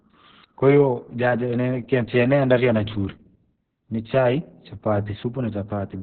kwahiyo ja- janini kintu chee nendariya nachuri, ni chai, chapatti, supu na chapatti